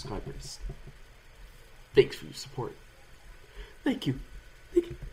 subscribers. Thanks for your support. Thank you. Thank you,